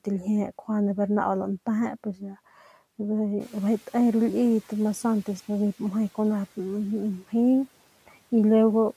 taljieje ber nau nteje pus ya y bijiy te ru liyet mas antes que nip mje kun nep njing y luego